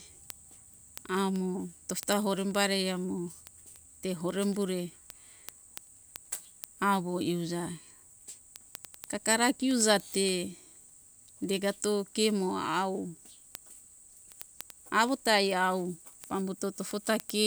amo tofota horembari amo te horembure awo iuja kakara kiuja te degato ke mo awo awo ta iawo pambuto tofota ke